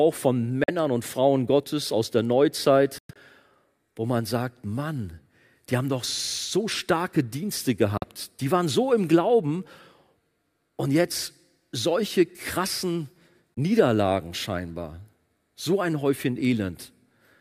auch von Männern und Frauen Gottes aus der Neuzeit, wo man sagt, Mann, die haben doch so starke Dienste gehabt, die waren so im Glauben und jetzt solche krassen Niederlagen scheinbar, so ein Häufchen Elend.